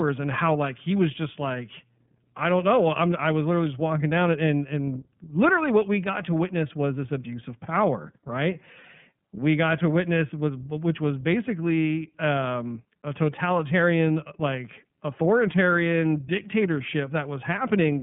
and how like he was just like I don't know. I'm, I was literally just walking down and, and literally what we got to witness was this abuse of power, right? We got to witness was, which was basically, um, a totalitarian, like authoritarian dictatorship that was happening